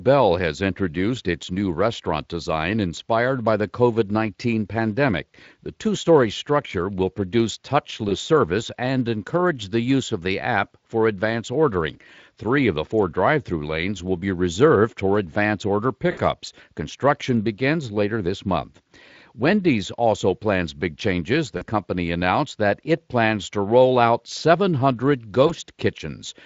Bell has introduced its new restaurant design inspired by the COVID 19 pandemic. The two story structure will produce touchless service and encourage the use of the app for advance ordering. Three of the four drive through lanes will be reserved for advance order pickups. Construction begins later this month. Wendy's also plans big changes. The company announced that it plans to roll out 700 ghost kitchens,